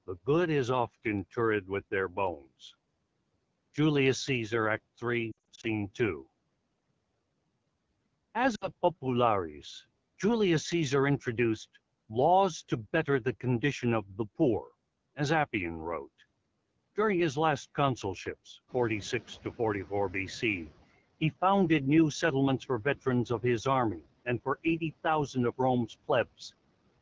The good is often interred with their bones. Julius Caesar, Act 3, Scene 2. As populares, Julius Caesar introduced Laws to Better the Condition of the Poor, as Appian wrote. During his last consulships, 46 to 44 BC, he founded new settlements for veterans of his army and for 80,000 of Rome's plebs,